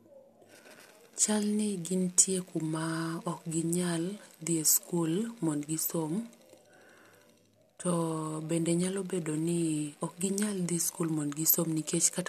Chalni gintie kuma ok ginyal dhi e sikul mondo gisom to bende nyalo bedo ni ok ginyal dhi sikul mondo gisom. ok ginyal dhi sikul modo gisom nikech kata